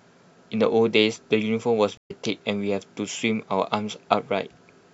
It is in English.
in the old days the uniform was thick and we had to swing our arms upright